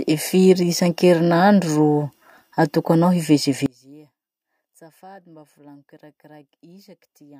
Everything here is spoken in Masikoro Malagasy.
i firy isankerinandro ro atokanao hivezivezia? Azafady mba volagno kiraikiraiky isaky ty